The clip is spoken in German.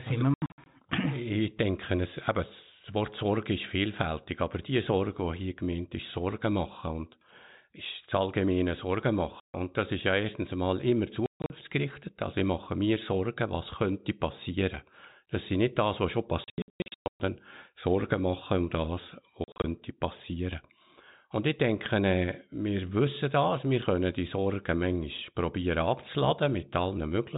sehen wir mal ich denke, es, eben, das Wort Sorge ist vielfältig, aber die Sorge, die hier gemeint ist, Sorgen machen und ist das allgemeine Sorgen machen. Und das ist ja erstens einmal immer zukunftsgerichtet. Also ich mache mir Sorgen, was könnte passieren. Das sind nicht das, was schon passiert ist, sondern Sorgen machen um das, was könnte passieren. Und ich denke, äh, wir wissen das, wir können die Sorgen manchmal probieren abzuladen mit allen möglichen